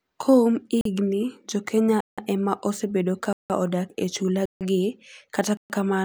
Koum higni, jokenya ema osebedo ka odak e chula gi. Kata kamano